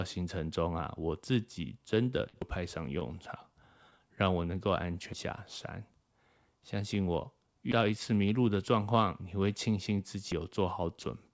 行程中啊，我自己真的派上用场，让我能够安全下山。相信我。遇到一次迷路的状况，你会庆幸自己有做好准